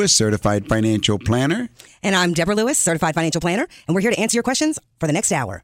certified financial planner. And I'm Deborah Lewis, certified financial planner. And we're here to answer your questions for the next hour.